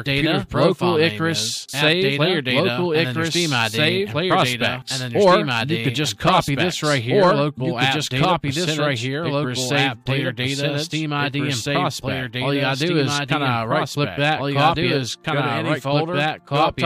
computer's profile name is, app data, local Icarus save, player data, and then your Steam ID and prospects. Or you could just copy this right here, local app data percentage, Icarus save player data, Steam ID, and prospect. All you gotta do is kind of right click that, copy